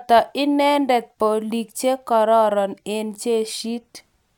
inendet poliek che kororon eng' jeshit.